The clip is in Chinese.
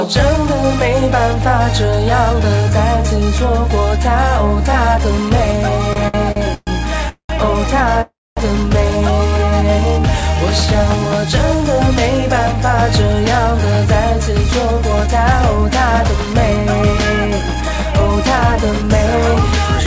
我真的没办法这样的再次错过他哦他的美哦他的美我想我真的没办法这样的再。